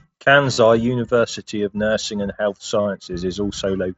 Kansai University of Nursing and Health Sciences is also